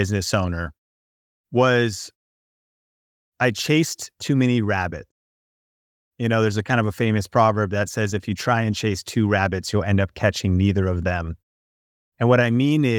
business owner, was I chased too many rabbits. You know, there's a kind of a famous proverb that says if you try and chase two rabbits, you'll end up catching neither of them. And what I mean